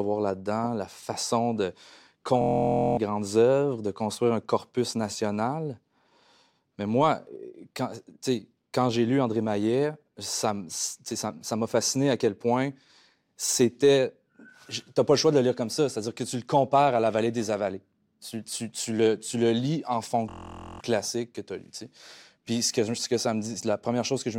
voir là-dedans, la façon de construire grandes œuvres, de construire un corpus national. Mais moi, quand, j'ai lu André Maillet, ça m'a fasciné à quel point c'était... Tu n'as pas le choix de le lire comme ça, c'est-à-dire que tu le compares à la vallée des avalées. Tu, tu, tu, le, tu le lis en fonction classique que tu as lu. sais. Puis ce que, ce que ça me dit, la première chose que je